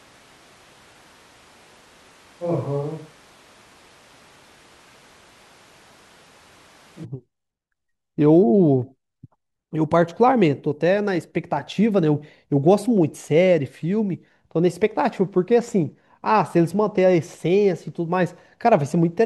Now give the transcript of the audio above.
Aham. Uhum. Eu, eu particularmente, tô até na expectativa, né? Eu, eu gosto muito de série, filme, tô na expectativa, porque assim, ah, se eles manterem a essência e tudo mais, cara, vai ser muito